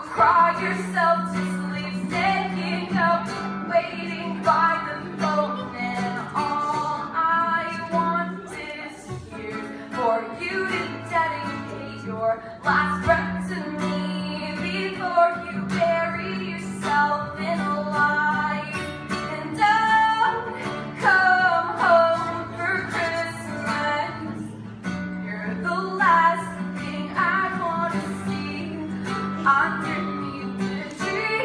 saw yourself to sleep, standing up, waiting by the phone, and all I want is here for you to dedicate your life.